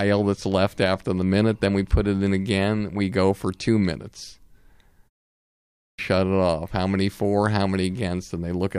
that's left after the minute. Then we put it in again. We go for two minutes. shut it off. How many for, how many against? And they look